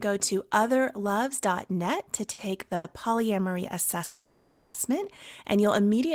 go to otherloves.net to take the polyamory assessment, and you'll immediately